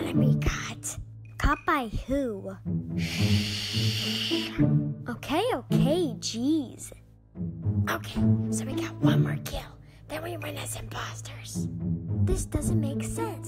to be caught. Caught by who? Shh. Okay, okay, jeez. Okay, so we got one more kill. Then we run as imposters. This doesn't make sense.